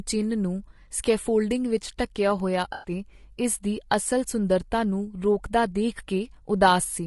ਚਿੰਨ੍ਹ ਨੂੰ ਸਕੈਫੋਲਡਿੰਗ ਵਿੱਚ ਢੱਕਿਆ ਹੋਇਆ ਅਤੇ ਇਸ ਦੀ ਅਸਲ ਸੁੰਦਰਤਾ ਨੂੰ ਰੋਕਦਾ ਦੇਖ ਕੇ ਉਦਾਸ ਸੀ।